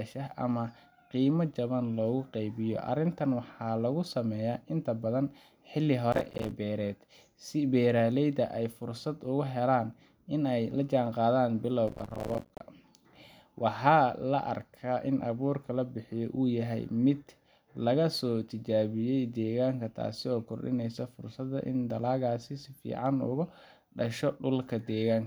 ah ama qiimo jaban loogu qaybiyo. Arrintan waxaa lagu sameeyaa inta badan xilli hore ee beereed, si beeraleyda ay fursad ugu helaan in ay la jaanqaadaan bilowga roobka. Waxaa la arkaa in abuurka la bixiyo uu yahay mid laga soo tijaabiyay deegaanka, taasoo kordhisa fursadda in dalaggaasi si fiican uga dhasho dhulka deegaankaas.